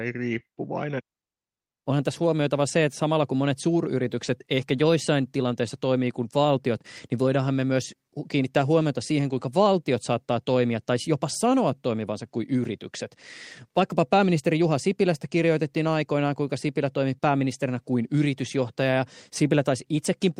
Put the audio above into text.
riippuvainen onhan tässä huomioitava se, että samalla kun monet suuryritykset ehkä joissain tilanteissa toimii kuin valtiot, niin voidaanhan me myös kiinnittää huomiota siihen, kuinka valtiot saattaa toimia tai jopa sanoa toimivansa kuin yritykset. Vaikkapa pääministeri Juha Sipilästä kirjoitettiin aikoinaan, kuinka Sipilä toimi pääministerinä kuin yritysjohtaja ja Sipilä taisi itsekin